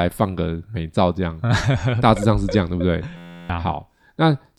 来放个美照，这样，大致上是这样，对不对？啊。好，那